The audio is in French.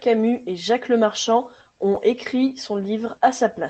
Camus et Jacques Lemarchand ont écrit son livre à sa